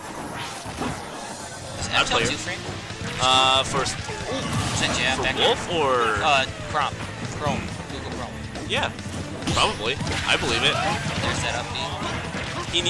Is I'd play her. Uh, first. Is that jab for Wolf or? Uh, Chrome. Chrome. Google Chrome. Yeah, probably. I believe it. There's that upbeat. He